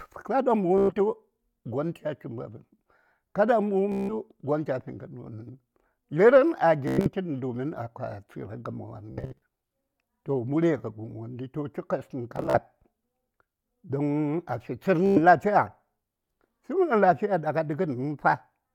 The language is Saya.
kaɗa mə wum tu gon cha chi mərrəŋ kaɗa mə wum gon cha fi gən vuŋ dlərən a gin kin dumin a kwache gamawan ŋai toh murya ŋə guŋ gəndi toh təpes kən ka laap don a fi tsəngən lafiya, tsəngən lafiya ɗa a ɗəgən vuŋ fa